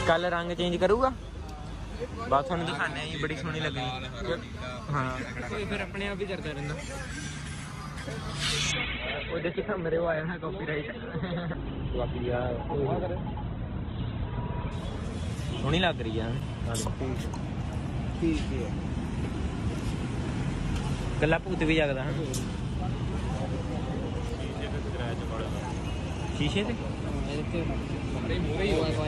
ਕੱਲ ਰੰਗ ਚੇਂਜ ਕਰੂਗਾ ਬਸ ਤੁਹਾਨੂੰ ਦਿਖਾਣੇ ਜੀ ਬੜੀ ਸੋਹਣੀ ਲੱਗਣੀ ਹਾਂ ਕੋਈ ਫਿਰ ਆਪਣੇ ਆਪ ਹੀ ਕਰਦਾ ਰਹਿੰਦਾ ਉਹ ਦੇਖੀ ਤਾਂ ਮੇਰੇ ਆਇਆ ਨਾ ਕਾਪੀਰਾਈਟ ਬਾਕੀ ਆ ਸੋਹਣੀ ਲੱਗ ਰਹੀ ਆ ਠੀਕ ਠੀਕ ਹੈ ਕੱਲਾ ਪੁੱਤ ਵੀ ਜਾਗਦਾ ਹਾਂ ਆਇਆ ਚਮੜੇ ਦਾ ਸ਼ੀਸ਼ੇ ਤੇ ਇਹਦੇ ਤੇ